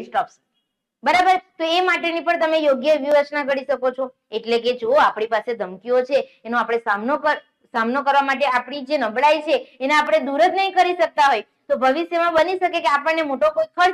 best option બરાબર તો એ માટેની પણ તમે યોગ્ય વ્યૂહરચના ઘડી શકો છો એટલે કે જો આપણી પાસે ધમકીઓ છે એનો આપણે સામનો સામનો કરવા માટે આપણી જે નબળાઈ છે એને આપણે દૂર જ નહીં કરી શકતા હોય તો ભવિષ્યમાં બની શકે કે આપણને મોટો કોઈ ખર્ચ